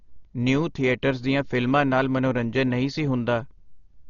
New Theatres ਦੀਆਂ ਫਿਲਮਾਂ ਨਾਲ ਮਨੋਰੰਜਨ ਨਹੀਂ ਸੀ ਹੁੰਦਾ?.